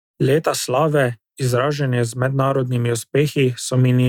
Leta slave, izražene z mednarodnimi uspehi, so minila.